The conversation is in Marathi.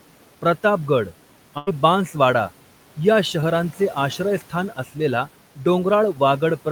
प्रतापगड आणि बांसवाडा या शहरांचे आश्रयस्थान असलेला डोंगराळ वागड